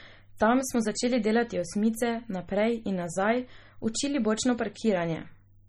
Tam smo začeli delati osmice, naprej in nazaj, učili bočno parkiranje ...